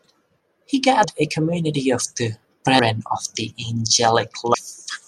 He gathered a community of the "Brethren of the Angelic Life".